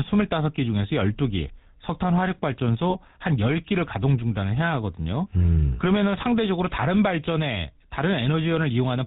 25개 중에서 12기 석탄 화력 발전소 한 10기를 가동 중단을 해야 하거든요. 음. 그러면은 상대적으로 다른 발전에 다른 에너지원을 이용하는